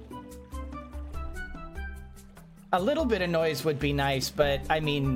a little bit of noise would be nice, but I mean,